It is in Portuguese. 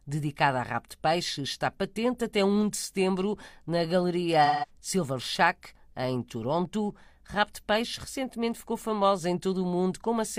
dedicada a rapto de peixe está patente até 1 de setembro na Galeria Shack em Toronto de Peixe recentemente ficou famosa em todo o mundo com uma